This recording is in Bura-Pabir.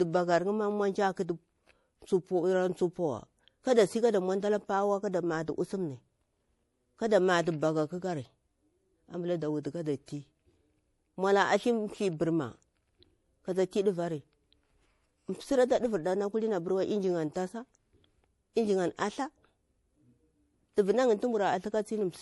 bakar nkha ma mwanci ara tsu puwa kadasi kada mwantala ala pawa kada matu matu usam ni kada matu baka ƙakari ambula da wuta kada ti mwala athu thi burma kata ti ɗuvari msira ta davarda na kulini abarwa injin, ntasa inji am athla davu naguni ti mbura athla ka tsini msira